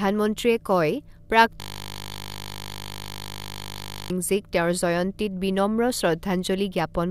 প্ৰধানমন্ত্ৰীয়ে কয়, প্ৰাক্তন সিঙজীক তেওঁৰ জয়ন্তীত বিনম্ৰ শ্ৰদ্ধাঞ্জলি জ্ঞাপন